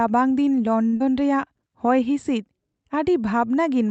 ᱨᱟᱵᱟᱝ ᱫᱤᱱ ᱞᱚᱱᱰᱚᱱ ᱨᱮᱭᱟᱜ ᱦᱚᱭᱦᱤᱸᱥᱤᱫ ᱟᱹᱰᱤ ᱵᱷᱟᱵᱽᱱᱟ ᱜᱤᱧ